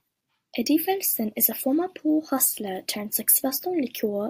Eddie Felson is a former pool hustler turned successful liquor